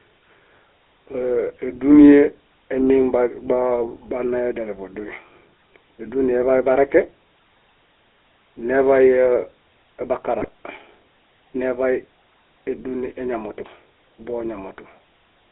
Éduinie emieŋ banaediale búduñ: édunieḃai ebareke, neḃai ebakara, neḃai éduni eñamotu boñamotu.